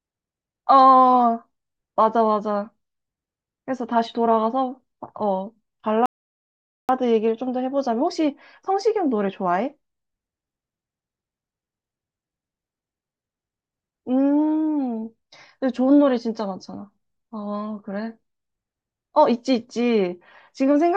어, 맞아, 맞아. 그래서 다시 돌아가서 어, 발라드 얘기를 좀 더 해보자면 혹시 성시경 노래 좋아해? 음, 근데 좋은 노래 진짜 많잖아. 어, 그래? 어, 있지, 있지. 지금